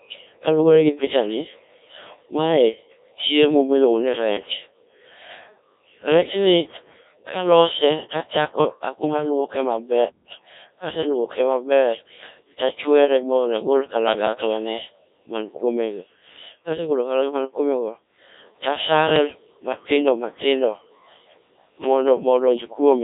Kaluore gi pichani, mae chiemo miluongo ni rech, rech ni kalose tachako akuongo aluoke maber, kaseluoke maber tachwere magol kalagakla ne man kuome go, kasegolo kalagakla man kuome go tasare matindo matindo mondo moo odonj kuome